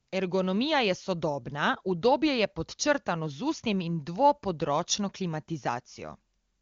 Ergonomija je sodobna, udobje je podčrtano z usnjem in dvopodročno klimatizacijo.